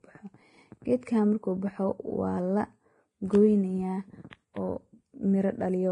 ubaxo. Gedka marku baxo walagoynaya oo mira dhaliyo